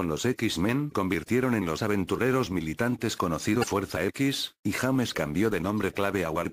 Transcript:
los X-Men convirtieron en los aventureros militantes conocidos Fuerza X, y James cambió de nombre clave a Warpath.